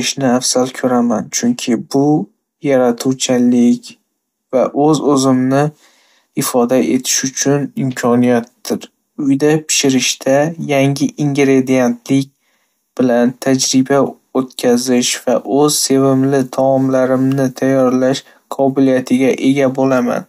afzal ko'raman, chunki bu yaratuvchanlik va o'zimni ifoda etish uchun imkoniyatdir. Uyda pishirishda yangi ingredientlar bilan tajriba o'tkazish va o'z sevimli taomlarimni tayyorlash qobiliyatiga ega bo'laman.